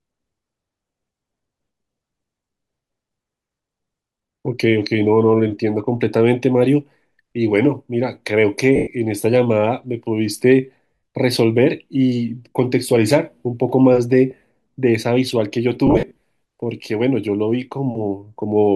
Ok, ok, no, no lo entiendo completamente, Mario. Y bueno, mira, creo que en esta llamada me pudiste resolver y contextualizar un poco más de, de esa visual que yo tuve, porque bueno, yo lo vi como, como